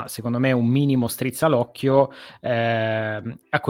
secondo me un minimo strizza l'occhio eh, a